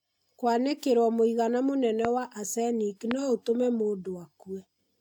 Kwanĩkĩro mũigana mũnene wa arsenic no ũtũme mũndũ akue.